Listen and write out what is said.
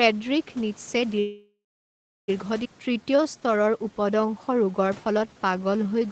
Friedrich Nietzsche দীৰ্ঘদিন তৃতীয় স্তৰৰ উপদংশ ৰোগৰ ফলত পাগল হৈ